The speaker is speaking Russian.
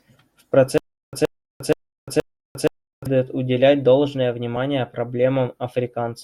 В процессе следует уделять должное внимание проблемам африканцев.